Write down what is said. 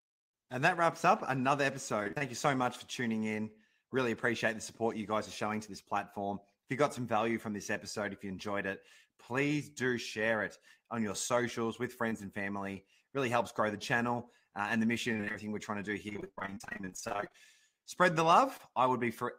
And that wraps up another episode. Thank you so much for tuning in. Really appreciate the support you guys are showing to this platform. If you got some value from this episode, if you enjoyed it, please do share it on your socials with friends and family. Really helps grow the channel uh, and the mission and everything we're trying to do here with Braintainment. So, Spread the love. I would be